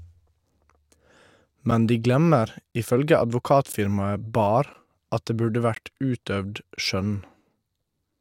Men de glemmer, ifølge advokatfirmaet BA-HR , at det burde vært utøvd skjønn.